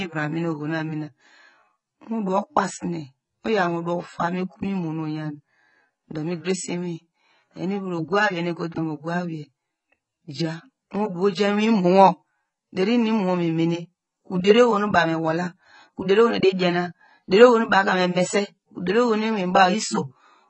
viram, owioduwo ufa mu ekon imonoyen do migrese iwin, oyo nu ivor ogo awei nu ekoto ogoawei owudu wo ojam miyimowo, deri inum no imowo me mene, kro deri ohonu baw mewola, deri ohonu ediyi diana derioho nu baw memese, deri ohonu iwinbaw isom,